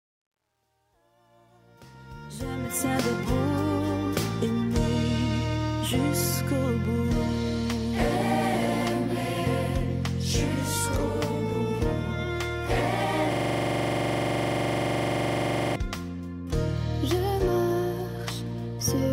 toi je me tiens debout, aimer jusqu'au bout. sur